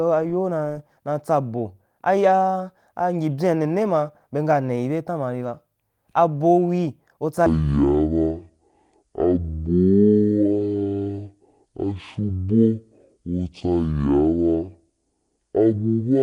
ayou na tsa abe ay a angyibyon nene ma be ngaa neyi be tanma ri ba abowi u tsayia ba abou ara fyubo u tsaya ba abu